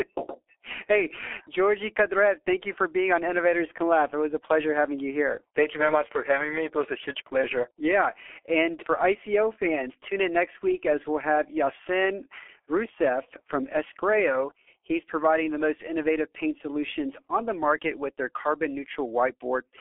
hey, Georgi Kadrev, thank you for being on Innovators Can Laugh. It was a pleasure having you here. Thank you very much for having me. It was a huge pleasure. Yeah. And for ICL fans, tune in next week as we'll have Yasin Rusev from Escreo. He's providing the most innovative paint solutions on the market with their carbon neutral whiteboard